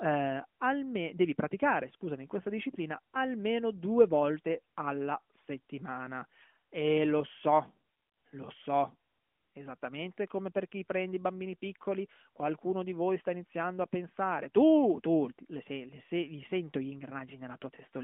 eh, alme- devi praticare, scusami, questa disciplina almeno due volte alla settimana. E lo so, lo so, Esattamente come per chi prende i bambini piccoli, qualcuno di voi sta iniziando a pensare, tu, tu, le, se, le se, li sento gli ingranaggi nella tua testolina.